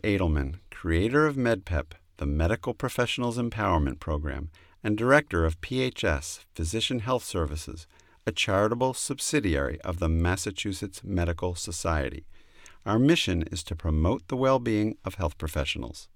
Adelman, creator of MedPep, the Medical Professionals Empowerment Program, and director of PHS, Physician Health Services, a charitable subsidiary of the Massachusetts Medical Society. Our mission is to promote the well being of health professionals.